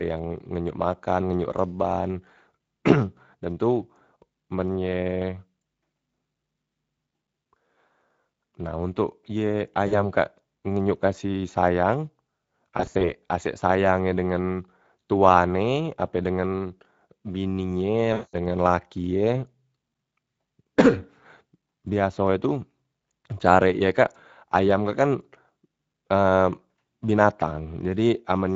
yang ngenyuk makan, ngenyuk reban dem tu men ye, nah ontok ye ayam kak ngenyuk kasih sayang, asek asek sayang dengan tuan e ape dengan bininye dengan laki ye biaso e tu carek ye kak ayam kak kan binatang, jadi amen